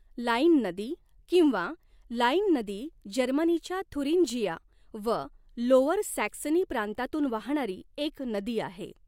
Line नदी किंवा Leine नदी जर्मनीच्या थुरिंजिया व लोअर सॅक्सनी प्रांतातून वाहणारी एक नदी आहे.